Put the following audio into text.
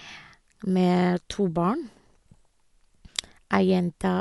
Med to barn, ei jente